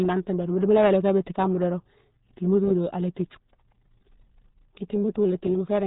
di datama modi mola wélati wo biti kama doron tibade toudou ala toudiou, itibade tou dou la tigné mofé